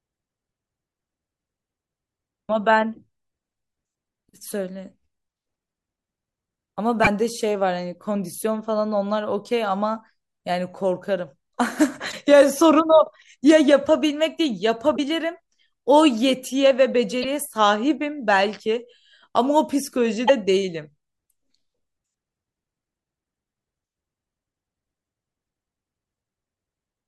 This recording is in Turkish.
Ama ben söyle. Ama bende şey var hani kondisyon falan onlar okey ama yani korkarım. Yani sorun o. Ya yapabilmek değil yapabilirim. O yetiye ve beceriye sahibim belki ama o psikolojide değilim.